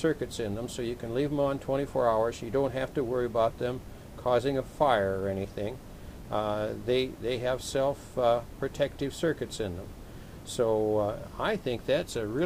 circuits in them so you can leave them on 24 hours. You don't have to worry about them causing a fire or anything. Uh, they, they have self-protective uh, circuits in them. So uh, I think that's a really